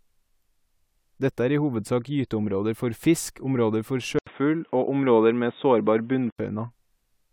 Dette er i hovedsak gyteområder for fisk, områder for sjøfugl og områder med sårbar bunnfauna.